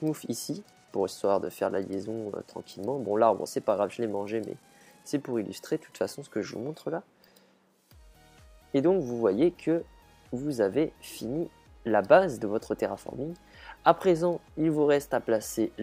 ici pour histoire de faire la liaison euh, tranquillement. Bon l'arbre c'est pas grave, je l'ai mangé mais c'est pour illustrer de toute façon ce que je vous montre là. Et donc vous voyez que vous avez fini la base de votre terraforming. À présent, il vous reste à placer